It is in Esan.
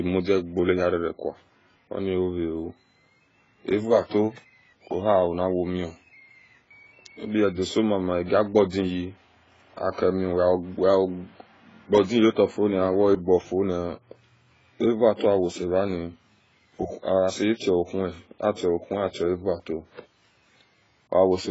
mudia agolahirere cao oni orhau avato owa aniwomi maybe edaso mama agieodieye akemi weawo odieutafioni weofion avato awosareni an seyet ohu atiohi avato oawoserni